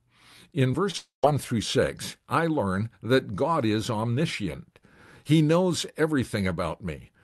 In verses 1 through 6, I learn that God is omniscient. He knows everything about me